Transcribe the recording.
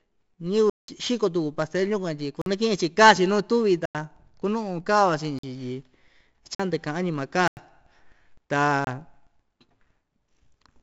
ñiyɨvɨ xiko tuku pastel yukuan tyi kunakiꞌi‑chi kaa‑chi nuu ituvi kunuꞌun kaa van chiꞌin‑chi tyi ichaꞌan ndɨkaꞌan ñima kaa ta